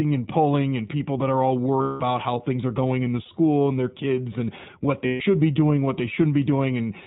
and pulling and people that are all worried about how things are going in the school and their kids and what they should be doing, what they shouldn't be doing. And